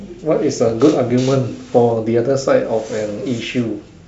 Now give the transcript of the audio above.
what is a good argument for the other side of an issue